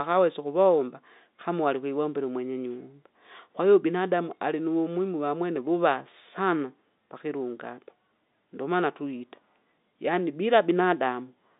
nawakawesa ukuvomba kama walikwiwombela umwenyenyumba. Kwahiyo ubinamu alinuvumuhimu vamwene vuva sana pakilunga apa. Ndomana tuita yaani bila binadamu